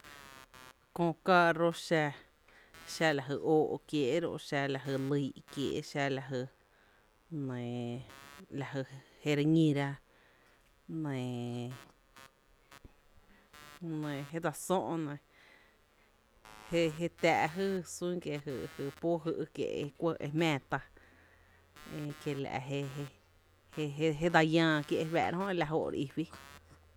köö kaarro xa, xa la jy óó kiéé’ ro’ xa la jy lyy’ kiee’, xa la jy nɇɇ la jy jé re ñíra nɇɇ nɇɇ je dsa sö’ nɇ, jé jé tⱥⱥ’ jyy sún kie’ jy jy póo jý’ kiee’ e kuɇ e e jmⱥⱥ ta, ekiela’ jé jé dsa llⱥⱥ kié’ e la jóó’ re í fí.